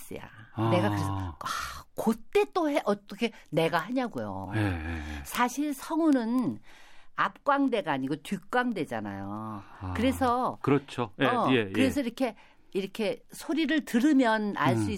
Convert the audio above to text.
아. 내가 그래서 아, 그때 또 해, 어떻게 내가 하냐고요. 네. 사실 성우는 앞광대가 아니고 뒷광대잖아요. 아, 그래서 그렇죠. 예, 어, 예, 예. 그래서 이렇게 이렇게 소리를 들으면 알수 음.